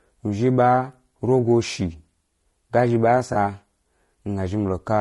mi zhi ɓa rogo shi ga zhi ɓa sa, mi ga zhi mi lo ka